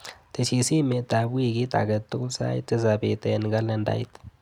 Tesyii simetap wikit akatukul sait tisap bet eng kalendait.